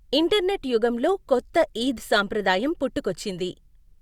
Internet యుగంలో కొత్త ఈద్ సంప్రదాయం పుట్టుకొచ్చింది.